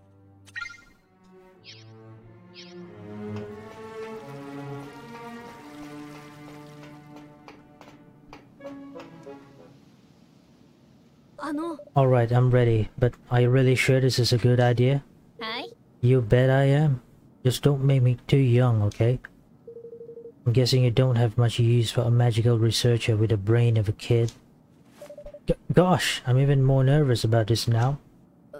sure this is a good idea? Hi? You bet I am. Just don't make me too young, okay? I'm guessing you don't have much use for a magical researcher with the brain of a kid. G gosh, I'm Evan more nervous about this now.